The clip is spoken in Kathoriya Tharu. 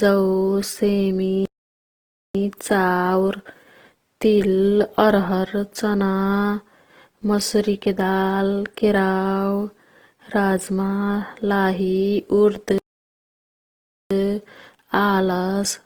जौ, सेमी, चाउर, तिल, अरहर, चना, मसुरी के दाल, केराउ, राज्मा, लाही, उर्द, आलस,